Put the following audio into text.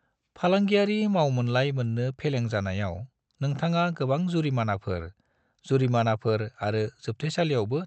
फालांगियारि मावमोनलाइ मोननो फेलें जानायाव नोंथाङा गोबां जुरिमानाफोर, जुरिमानाफोर आरो जोबथेसालियावबो